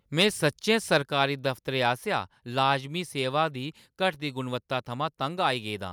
में सच्चैं सरकारी दफ्तरें आसेआ लाजमी सेवां दी घटदी गुणवत्ता थमां तंग आई गेआ